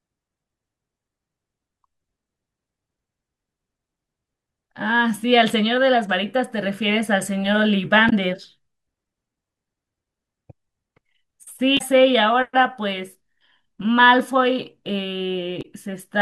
Ah, sí, al señor de las varitas te refieres al señor Ollivander. Sí, sé, y ahora pues Malfoy eh, se